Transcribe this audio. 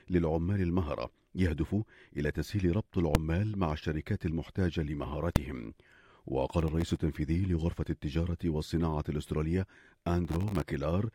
للعمال المهرة يهدف إلى تسهيل ربط العمال مع الشركات المحتاجة لمهاراتهم وقال الرئيس التنفيذي لغرفة التجارة والصناعة الأسترالية أندرو ماكيلار